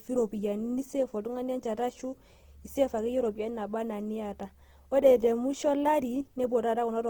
enchata ashu iropiyiani ake niyata ore temusho olari nepuo taata kuna